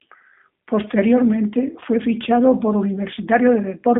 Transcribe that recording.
Posteriormente, fue fichado por Universitario de Deportes